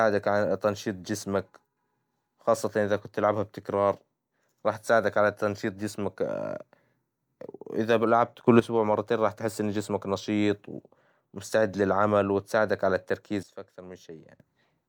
على تنشيط جسمك، خاصة إذا كنت تلعبها بتكرار، راح تساعدك على تنشيط جسمك إذا لعبت كل أسبوع مرتين راح تحس إن جسمك نشيط ومستعد للعمل، وتساعدك على التركيز في أكثر من شي يعني.